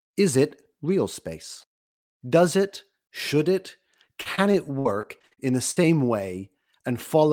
Is it real space? Does it, should it, can it work in the same way and follow